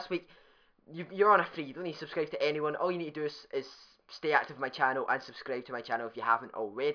week, you, are on a free. You Don't need to subscribe to anyone. All you need to do is, is stay active on my channel and subscribe to my channel if you haven't already.